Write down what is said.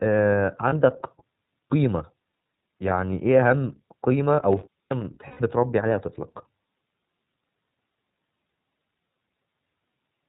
آه، عندك قيمة يعني ايه اهم قيمة او تحب تربي عليها طفلك